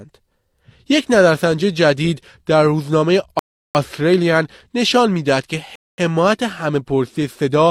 یک نظرسنجی جدید در روزنامه استرالیان نشان میدهد که حمایت همه پرسی صدا